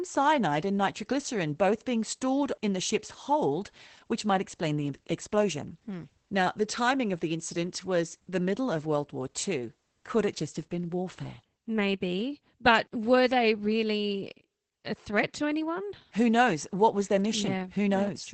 cyanide and nitroglycerin both being stored in the ship's hold, which might explain the explosion. Hmm. Now, the timing of the incident was the middle of World War II. Could it just have been warfare? Maybe. But were they really a threat to anyone? Who knows? What was their mission? Yeah, Who knows?